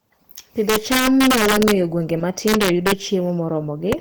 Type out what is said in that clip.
Pidho cham nyalo miyo gwenge matindo oyud chiemo moromogi